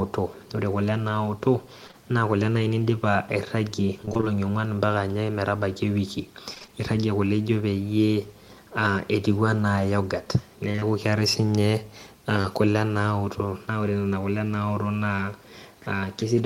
ore kule naoto naa kuke nayii nindipa airagie inkolong`i ongwan ampaka nye metabaiki ewiki irragie kule ijo peyiee atiu enaa yoghurt neeku keetae sinye kule naoto naa ore nena kule naoto naa kesidan